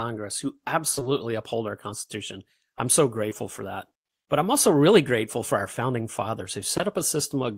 Congress who absolutely uphold our Constitution. I'm so grateful for that. But I'm also really grateful for our founding fathers who set up a system of